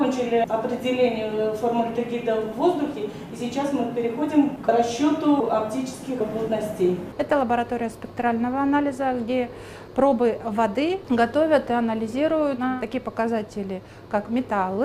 закончили определение формальдегида в воздухе, и сейчас мы переходим к расчету оптических плотностей. Это лаборатория спектрального анализа, где пробы воды готовят и анализируют на такие показатели, как металлы